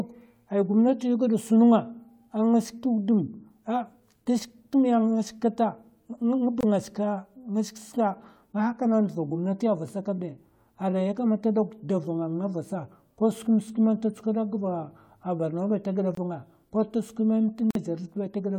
ai gomnatiya gada sun nga a nga shik twudum, ahtashik tmiya? Nga shik kata ngba ngashika nga hakana nduva gomnati vasa kabɓè, arai ya kamata dok da vanga nga vasa, ko skwèmè manta tsukwad a gva borno ba, ta gada vanga ko ta skwi mèmè tnèjèri sba, ta gada